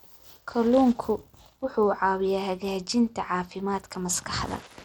Kalluunku wuxuu caawiyaa hagaajinta caafimaadka maskaxda.